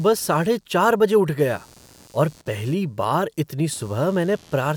सुबह साढ़े चार बजे उठ गया और पहली बार इतनी सुबह मैंने प्रार्थना